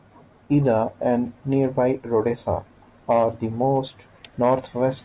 Ida and nearby Rodessa are the most northwesterly